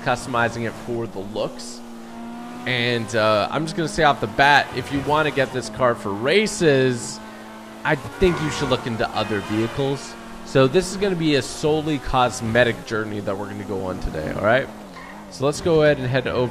customizing it for the looks. And uh, I'm just going to say off the bat, if you want to get this car for races, I think you should look into other vehicles. So this is going to be a solely cosmetic journey that we're going to go on today, all right? So let's go ahead and head over